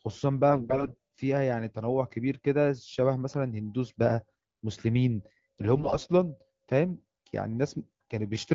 خصوصا بقى في بلد فيها يعني تنوع كبير كده شبه مثلا هندوس بقى مسلمين اللي هم اصلا فاهم يعني الناس م- كانوا بيشتركوا